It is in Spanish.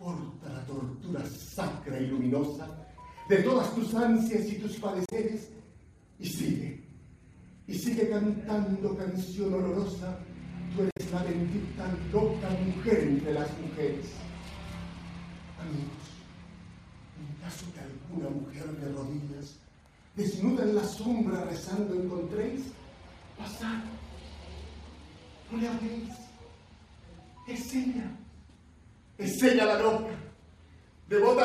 porta la tortura sacra y luminosa de todas tus ansias y tus padeceres y sigue, y sigue cantando canción olorosa. Tú eres la bendita loca mujer entre las mujeres. Amigos, en caso que alguna mujer de rodillas, desnuda en la sombra rezando encontréis, pasad, no le habléis, es ella la loca, devota